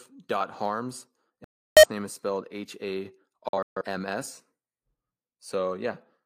dot harms and name is spelled h-a-r-m-s so yeah